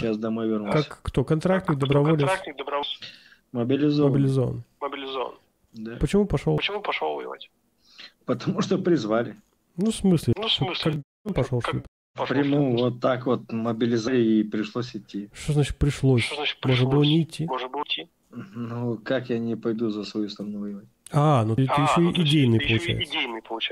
Сейчас домой вернулся. Как кто? Контрактник, доброволец? Контрактник, доброволец. Мобилизован. Мобилизован. Мобилизован. Да. Почему пошел Почему пошел воевать? Потому что призвали. Ну, в смысле? Ну, в смысле? Как пошел, как... Пошел, ну, вот так вот мобилизовали и пришлось идти. Что значит пришлось? Что значит пришлось? Можно было не идти. Может было идти. Ну, как я не пойду за свою страну воевать? А, ну то а, ты еще ну, идейный, есть, получается. Еще идейный получается.